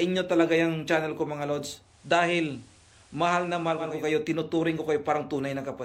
inyo talaga yung channel ko mga Lods. Dahil mahal na mahal ko kayo, tinuturing ko kayo parang tunay na